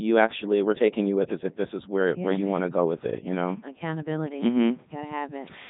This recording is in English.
you. Actually, we're taking you with us if this is where yeah, where you want to go with it. You know, accountability, mm-hmm. gotta have it.